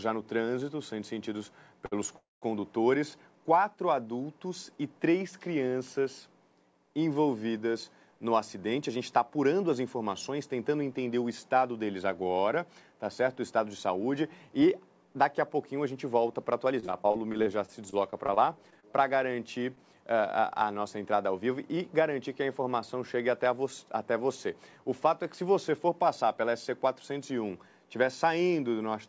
já no trânsito, sendo sentidos pelos condutores. Quatro adultos e três crianças envolvidas no acidente. A gente está apurando as informações, tentando entender o estado deles agora, tá certo? O estado de saúde. E daqui a pouquinho a gente volta para atualizar. Paulo Miller já se desloca para lá para garantir uh, a, a, nossa entrada ao vivo e garantir que a informação chegue até, vo até você. O fato é que se você for passar pela SC401, estiver saindo do norte